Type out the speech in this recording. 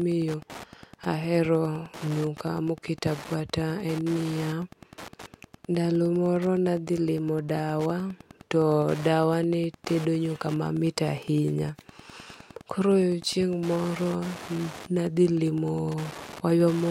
omiyo ahero nyuka ma oket a agwata en ni ya, ndalo moro ne adhi limo dawa to dawa ne tedo nyuka mamit ahinya. Koro chieng' moro ne adhi limo waywa